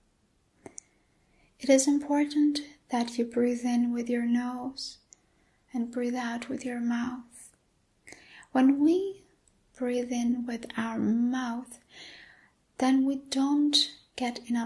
It is important that you breathe in with your nose and breathe out with your mouth. When we breathe in with our mouth, then we don't get enough